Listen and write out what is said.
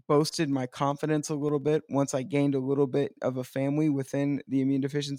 boosted my confidence a little bit once i gained a little bit of a family within the immune deficiency